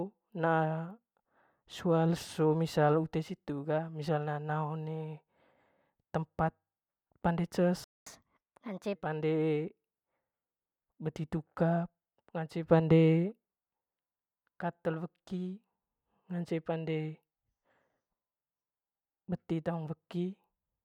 naa sua leso misaln ute situ ga misaln naa one tempat pande cess ngance pande beti tuka ngance pande beti taung weki.